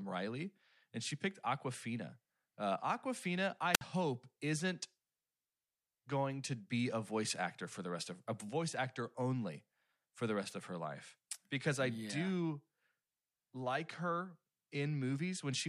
Riley, and she picked Awkwafina. Uh, Awkwafina, I hope, isn't going to be a voice actor for the rest of a voice actor only for the rest of her life because I yeah. do like her in movies. When she